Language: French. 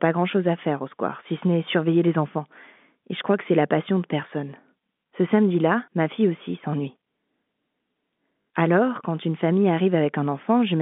pas grand-chose à faire au square, si ce n'est surveiller les enfants. Et je crois que c'est la passion de personne. Ce samedi-là, ma fille aussi s'ennuie. Alors, quand une famille arrive avec un enfant, je